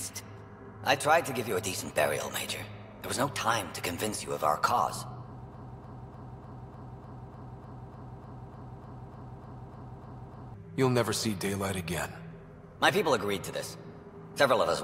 I tried to give you a decent burial, Major. There was no time to convince you of our cause. You'll never see daylight again. My people agreed to this. Several of us